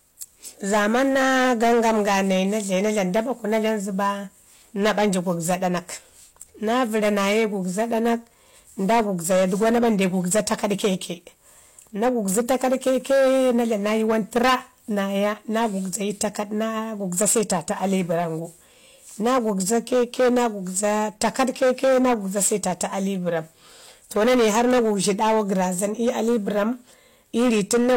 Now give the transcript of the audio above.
Zaaman naa ganga gannai, na de na dlam dabaku na dlami zəba na ɓanji gugza ɗanak, naa vəra naa ye gugza ɗanak. Nda gugza dəgo na ɓanji gugza takaɗ keke na gugzu takaɗ keke na dlam na yuwan tərra naa ya na gugza takaɗ na gugza setata alibərram gu. N gugza keke naa gugza takaɗ keke naa gugza setata alibərram to na nai harr na gugzhi ɗaawa gərrazan i alibərram ii ni tən na